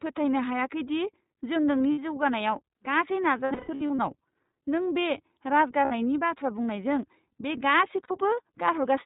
फोथायनो हायाखै दि जों नोंनि जौगानायाव गासै नाजानायफोरनि उनाव, नों बे राजगारनायनि बाथ्रा बुंनायजों बे गासिखौबो गारहरगासिनो